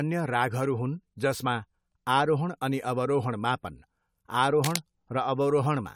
जन्य रागहरू हुन् जसमा आरोहण अनि अवरोहण मापन, आरोहण र अवरोहण, मा